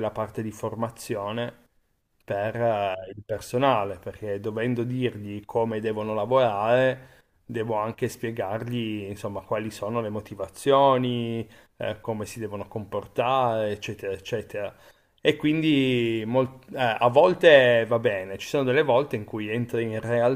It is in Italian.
la parte di formazione per eh, il personale, perché dovendo dirgli come devono lavorare, devo anche spiegargli, insomma, quali sono le motivazioni, eh, come si devono comportare, eccetera, eccetera. E quindi mol- eh, a volte va bene, ci sono delle volte in cui entri in